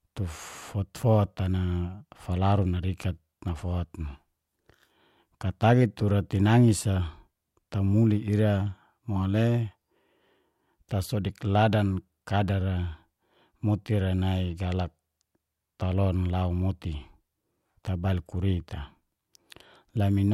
tu fot-fot na falaru narikat nafot mo. Katagi tura tinangis a, tamuli ira mo le tasodik ladan kadar a moti ra nai galak tolon lau moti tabail kurit a. Lamino